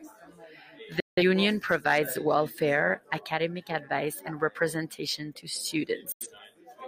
The Union provides welfare, academic advice and representation to students.